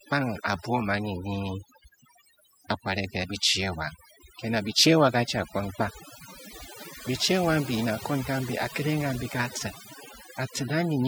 kpang a bwom anyi nyi a kware ke bichi ewa. Ke na bichi ewa nke a chi a kwon kpa, bichi ewa ambi ne a kwon kambi a kedeng kambi ke atcid atcid anyi nyi